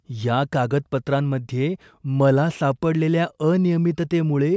या कागदपत्रांमध्ये मला सापडलेल्या अनियमिततेमुळे